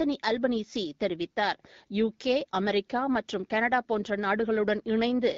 Anthony Albanese தெரிவித்தார் UK America மற்றும் Canada போன்ற நாடுகளுடன் இணைந்து